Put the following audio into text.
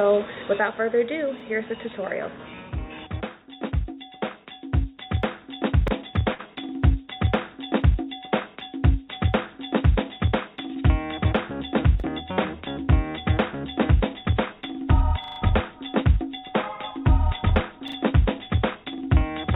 so without further ado here's the tutorial